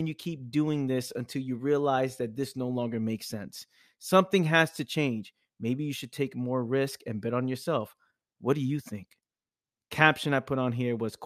you keep doing this until you realize that this no longer makes sense? Something has to change. Maybe you should take more risk and bet on yourself. What do you think? Caption I put on here was